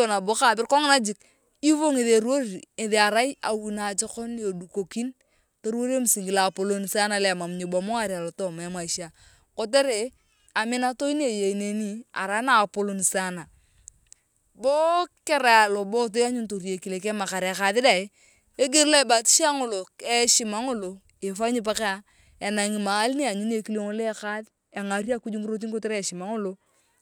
nabo ka aberu kongina jik ivo ngethi iruworor ngethi arai awi naajokon ne edukokin toruwor emsingi loapolon tena lo emam nyibomoar alootooma emaisha kotere aminotoi ne eyei neni arai naapolon sana ko kerai loboot ianyuntor iyong ekile kemakar ekath dae teni loibatisha ngolo engari akuj ekaath kotere heshima ngolo